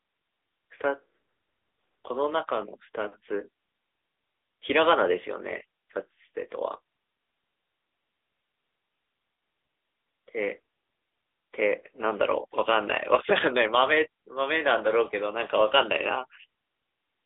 二、この中の二つ。ひらがなですよね。立ちつてとは。で、て、なんだろう。わかんない。わかんない。豆、豆なんだろうけど、なんかわかんないな。